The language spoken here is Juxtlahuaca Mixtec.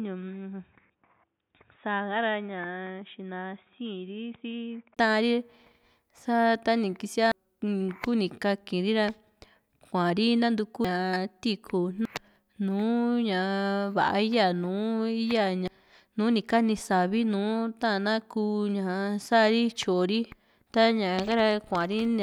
ñaa sáa ka´ra ña xina sii´nri si ta´ri sa tani kisia kuni kakiri ra kuari nantuku ña tiku nuu ña va´a iya nùù ni kani savi nùù ta´na kuu ña sa´ri tyori ta´ñaka ra kuari